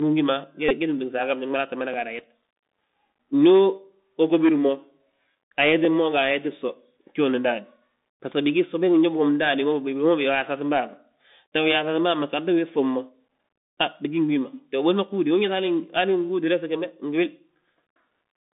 Gbúŋ gi ma ge númti gisaage a biñaŋ halaa tta gaade ayet. Ndu ugóbir mo, ayeti mo nga ayeti bso gjóodi ndaani. Bbaso bigii bso bég ngi ñób mo womi wi ma wi ma uyaaŧabàa ma. Te uyaaŧabàa ma ganti wii ŧub mo a bigí ngi wi ma, ha te ubiiŧa bgúudi, ubiiŧa hali ngúudi rese geme ngi wil.